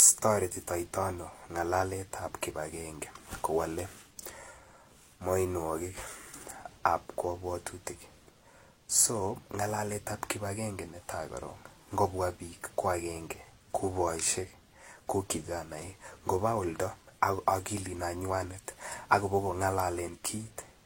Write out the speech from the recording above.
toretito ano ngalaletab kibagenge mianwogik ab kabwatutik ngalaletab ab kibagenge ko netai ngobwa bik ango boisiek anan ango kijanaek ngoba oldo ak akilinywa ak koba kongalelen kit